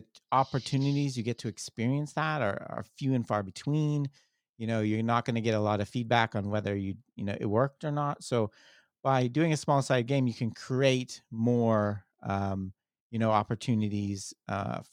opportunities you get to experience that are, are few and far between. You know, you're not going to get a lot of feedback on whether you you know it worked or not. So, by doing a small sided game, you can create more um, you know opportunities uh, for